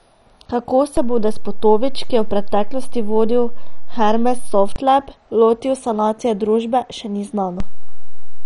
Kako se bo Despotovič, ki je v preteklosti vodil Hermes Softlab, lotil sanacije družbe, še ni znano.